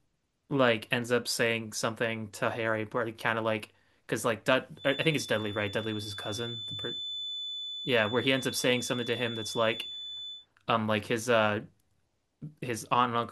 like ends up saying something to Harry, where he kind of like, because like Dud, I think it's Dudley, right? Dudley was his cousin. The per yeah, where he ends up saying something to him that's like, um, like his uh his aunt and uncle